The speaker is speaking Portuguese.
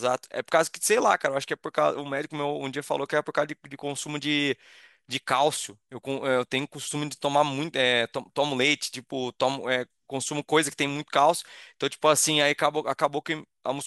exato. É por causa que, sei lá, cara, eu acho que é por causa, o médico meu um dia falou que é por causa de, de consumo de, de cálcio. Eu, con- eu tenho costume de tomar muito, é, to- tomo leite, tipo, tomo, é, consumo coisa que tem muito cálcio. Então, tipo assim, aí acabou, acabou que a